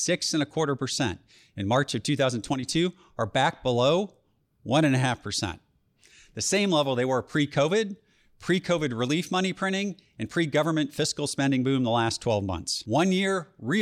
six and a quarter percent in March of 2022, are back below 1.5%. The same level they were pre COVID, pre COVID relief money printing, and pre government fiscal spending boom the last 12 months. One year real